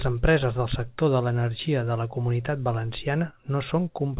empreses del sector de l'energia de la Comunitat Valenciana no són